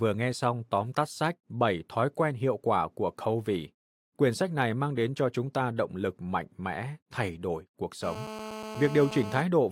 vừa nghe xong tóm tắt sách 7 thói quen hiệu quả của Covey. Quyển sách này mang đến cho chúng ta động lực mạnh mẽ thay đổi cuộc sống. Việc điều chỉnh thái độ